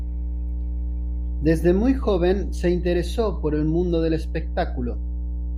Desde muy joven se interesó por el mundo del espectáculo.